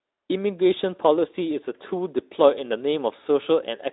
immigration policy is a tool deployed in the name of social and